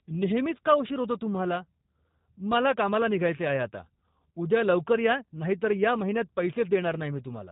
नेहमीच का उशीर होतो तुम्हाला? मला कामाला निघायचे आहे आता! उद्या लवकर या नाहीतर या महिन्यात पैसेच देणार नाही मी तुम्हाला.